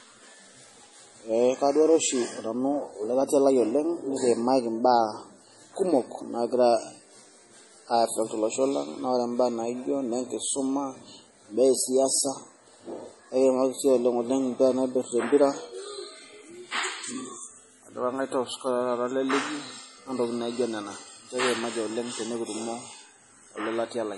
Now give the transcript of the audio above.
Eh, kaduare oshi nanu olelatia lai nekiimaki imbaa kumook nagira asa tolosho lang'. Naa ore mbaa naijo nenkisuma, imbaa esiasa ekiimaki sii oleng oleng imbaa naipirta empira, ajo ng'ai taata top scorer le ligi, o ntokitin najo nena, ekiimaki oleng tenekitumo ole latia lai.